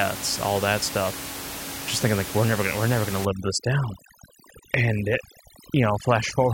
deaths, all that stuff. Just thinking like we're never gonna we're never gonna live this down, and it, you know flash forward